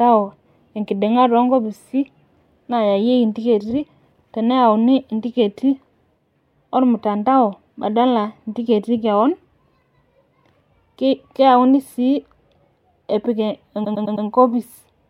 enkiding'a too nkpisi naayayieki ntiketi, tenayaauni ntiketi, ormutandao badala intiketi ekewon. keyauni sii apik enkopis,